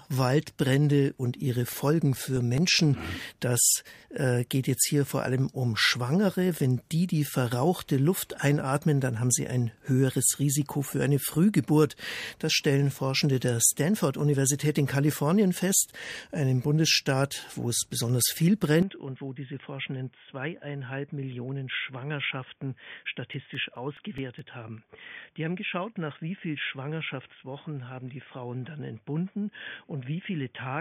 Waldbrände und ihre Folgen für Menschen. Das äh, geht jetzt hier vor allem um Schwangere. Wenn die die verrauchte Luft einatmen, dann haben sie ein höheres Risiko für eine Frühgeburt. Das stellen Forschende der Stanford-Universität in Kalifornien fest, einem Bundesstaat, wo es besonders viel brennt und wo diese Forschenden zweieinhalb Millionen Schwangerschaften statistisch ausgewertet haben. Die haben geschaut, nach wie viel Schwangerschaftswochen haben die Frauen dann waren entbunden und wie viele Tage